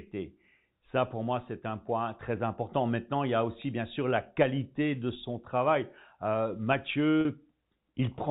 respecté. Ça, pour moi, c'est un point très important. Maintenant, il y a aussi, bien sûr, la qualité de son travail. Euh, Mathieu il prend